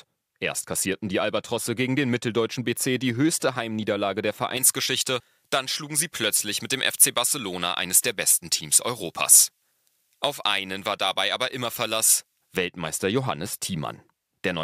Erst kassierten die Albatrosse gegen den mitteldeutschen BC die höchste Heimniederlage der Vereinsgeschichte, dann schlugen sie plötzlich mit dem FC Barcelona eines der besten Teams Europas. Auf einen war dabei aber immer Verlass, Weltmeister Johannes Thiemann. Der